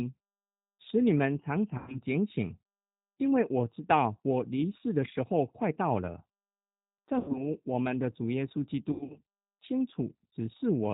使你们常常警醒，因为我知道我离世的时候快到了。正如我们的主耶稣基督清楚指示我